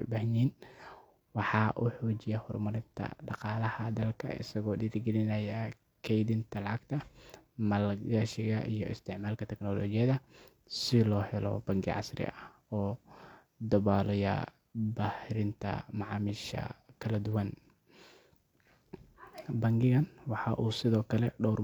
u baahdaan. Waxa uu xoojiyaa horumarinta dhaqaalaha dalka isagoo dhiirrigelinaya kaydinta lacagta, maalgashiga iyo isticmaalka tiknoolajiyadda si loo helo bangi casri ah oo daboolaya baahiyaha macaamiisha kala duwan. Bangigani waxa uu sidoo kale door